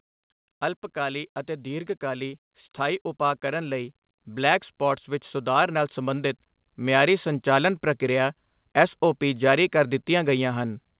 ਅਲਪਕਾਲੀ ਅਤੇ ਦੀਰਘਕਾਲੀ ਸਥਾਈ ਉਪਾਅ ਕਰਨ ਲਈ ਬਲੈਕ ਸਪੌਟਸ ਵਿੱਚ ਸੁਧਾਰ ਨਾਲ ਸਬੰਧਿਤ ਮਿਆਰੀ ਸੰਚਾਲਨ ਪ੍ਰਕਿਰਿਆ ਐੱਸਓਪੀ ਜਾਰੀ ਕਰ ਦਿੱਤੀਆਂ ਗਈਆਂ ਹਨ।